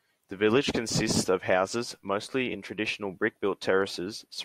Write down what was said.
The village consists of houses, mostly in traditional brick-built terraces,